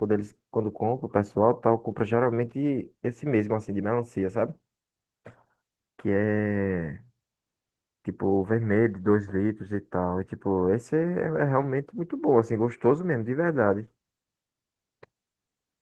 quando eles, quando compra, o pessoal tal, compra geralmente esse mesmo, assim, de melancia, sabe? Que é, tipo, vermelho, 2 litros e tal. E, tipo, esse é, é realmente muito bom, assim, gostoso mesmo, de verdade.